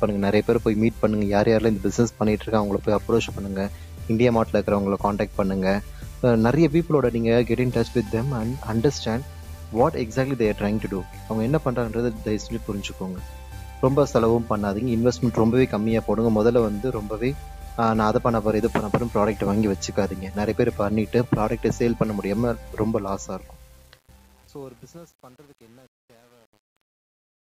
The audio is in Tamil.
பண்ணுங்கள் நிறைய பேர் போய் மீட் பண்ணுங்கள் யார் யாரெல்லாம் இந்த பிஸ்னஸ் பண்ணிகிட்ருக்காங்க அவங்கள போய் அப்ரோச் பண்ணுங்கள் இந்தியா மாட்டில் இருக்கிறவங்கள காண்டாக்ட் பண்ணுங்கள் நிறைய பீப்புளோட நீங்கள் get in touch with them and understand what exactly they're trying to do அவங்க என்ன பண்ணுறாங்கன்றது தயவு செஞ்சு புரிஞ்சுக்கோங்க ரொம்ப செலவும் பண்ணாதீங்க இன்வெஸ்ட்மெண்ட் ரொம்பவே கம்மியாக போடுங்க முதல்ல வந்து ரொம்பவே நான் அதை பண்ண போகிறேன் இது பண்ண போகிறேன் ப்ராடக்ட் வாங்கி வச்சுக்காதீங்க நிறைய பேர் பண்ணிவிட்டு ப்ராடக்ட்டை சேல் பண்ண முடியாமல் ரொம்ப லாஸாக இருக்கும் ஸோ ஒரு பிஸ்னஸ் பண்ணுறதுக்கு என்ன தேவை அப்படின்னு பார்த்தீங்கன்னா இந்த இனிஷியேட்